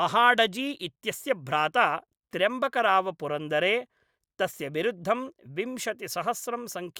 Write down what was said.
महाडजी इत्यस्य भ्राता त्र्यम्बकराव पुरन्दरे, तस्य विरुद्धं विंशतिसहस्रं